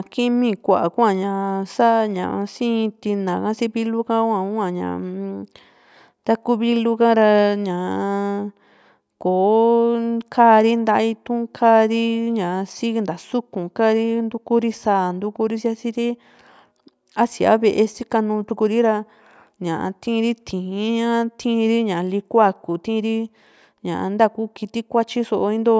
kimí kua hua ña sa ña sìin tina ha si vilu ka hua´hua taku vilu a´ra ñaa koo kaari nta itu´n kari ña sí nta sùku´n kari ntuku ri sáa sia´siri a síaa ve´e sika tukuri ra ña tii´n ri ti´ín ña likuaku tii´n ri ña ntaku kiti kuatyi so into